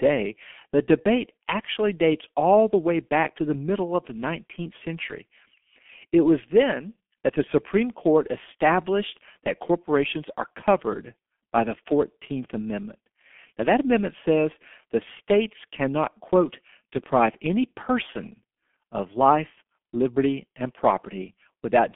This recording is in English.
today, the debate actually dates all the way back to the middle of the 19th century. It was then that the Supreme Court established that corporations are covered by the 14th Amendment. Now, that amendment says the states cannot, quote, deprive any person of life, liberty, and property without